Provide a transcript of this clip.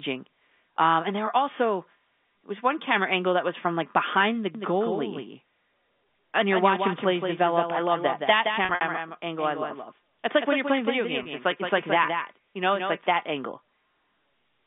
Um, and there were also it was one camera angle that was from like behind the goalie, and you're watching plays develop. I love that. That camera am- angle I love. It's like when you're playing video games. It's like it's like that. You know, it's like that angle.